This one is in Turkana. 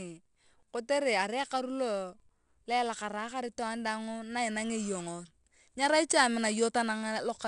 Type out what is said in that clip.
neee kotere arai ekaru lo elakara kar ataan daaang naa inang’ea iyong nyarai che amina iyong tanang lokara